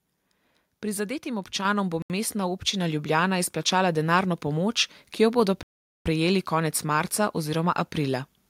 Prizadetim občanom bo Mestna občina Ljubljana izplačala denarno pomoč, ki jo bodo prejeli konec marca oziroma aprila.